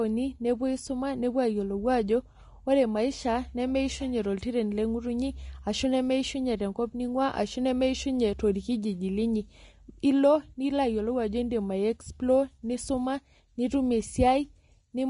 enkera ntaoni nepuo aisuma nepuo ayiolou Ajo ore maisha meyishunye tenkaji engutunyi ashu nemeyishunye tewueji ningua ashu nemeyishunye torkijiji linyia elo nilo ayiolou Ajo edim explore, nisuma nitum esiai